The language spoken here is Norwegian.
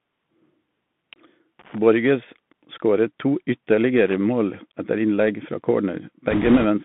Borges scoret to ytterligere mål etter innlegg fra corner , begge med